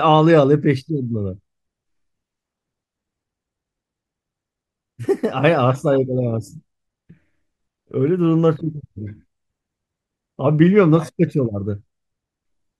ağlaya ağlaya peşliyordun onu. Ay asla yakalayamazsın. Öyle durumlar çok oluyor. Abi bilmiyorum nasıl kaçıyorlardı.